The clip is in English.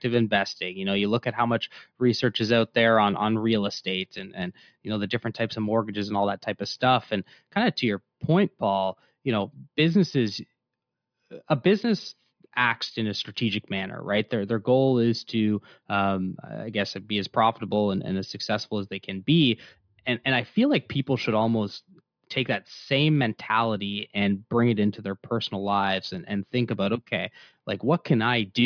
investing. You know, you look at how much research is out there on on real estate, and and you know the different types of mortgages and all that type of stuff. And kind of to your point, Paul, you know, businesses, a business axed in a strategic manner, right? Their their goal is to, um, I guess, be as profitable and, and as successful as they can be. And and I feel like people should almost take that same mentality and bring it into their personal lives and, and think about okay like what can i